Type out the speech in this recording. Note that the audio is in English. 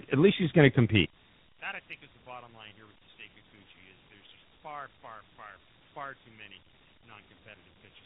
At least he's gonna compete. That I think is the bottom line here with Yusei Kikuchi is there's just far, far, far, far too many non-competitive pitches.